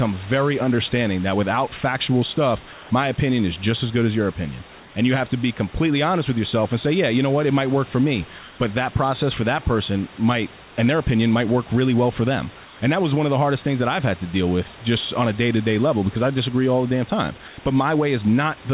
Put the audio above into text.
very understanding that without factual stuff, my opinion is just as good as your opinion. And you have to be completely honest with yourself and say, yeah, you know what? It might work for me, but that process for that person might and their opinion might work really well for them. And that was one of the hardest things that I've had to deal with just on a day to day level because I disagree all the damn time. But my way is not the